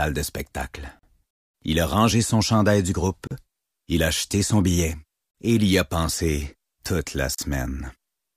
de spectacle. Il a rangé son chandail du groupe, il a acheté son billet, et il y a pensé toute la semaine.